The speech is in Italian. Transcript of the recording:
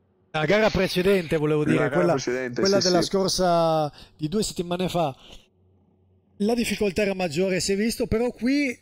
la gara precedente volevo dire, quella, quella sì, della sì. scorsa di due settimane fa, la difficoltà era maggiore, si è visto, però qui